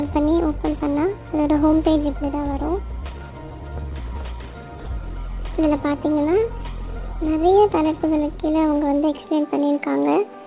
பண்ணி ஓப்பன் பண்ணால் அதோட ஹோம் பேஜ் இப்படி தான் வரும் இதில் பார்த்தீங்கன்னா நிறைய தலைப்புகளுக்கு கீழே அவங்க வந்து எக்ஸ்பிளைன் பண்ணியிருக்காங்க